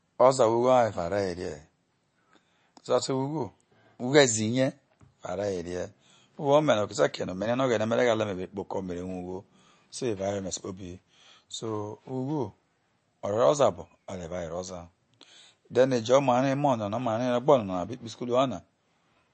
kzae roo ugho ha eva re wene̱ he̱ ozaete wo ugho ugho-ezi rie eva re̱ iwe̱rie o̱ woho no ome̱ e̱me na dhese ke̱ kene metekpoho̱ iruome̱ rie̱ no̱ o̱ghe̱ne̱te ghale ome̱, mere kpoho̱ o̱ko̱ me̱ re̱ rue̱ ughoso eva re̱ were ome̱ esikpobi so ugho te roro ozae obo̱ o̱ye eva re̱ rro̱ were ozae then ẹjo̱ o̱maria emo̱ na omarai egba na no̱ abi kpoho̱ isukulu hu na